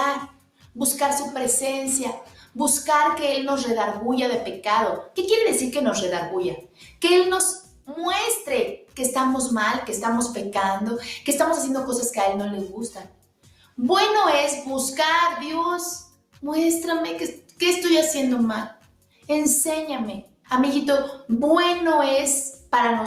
buscar su presencia, buscar que Él nos redarguya de pecado. ¿Qué quiere decir que nos redarguya? Que Él nos muestre que estamos mal, que estamos pecando, que estamos haciendo cosas que a Él no le gustan. Bueno es buscar, Dios, muéstrame que, estoy haciendo mal. Enséñame. Amiguito, bueno es para